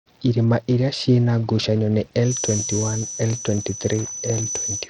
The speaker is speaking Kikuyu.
ithima iria ciĩ na ngucanio nĩ L-21, L-23, L-24